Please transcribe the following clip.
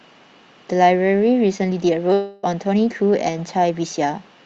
the library recently did a roadshow on Tony Khoo and Cai Bixia